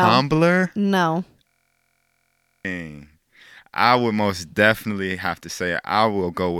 Tumblr? No. kidding? I would most definitely have to say I will go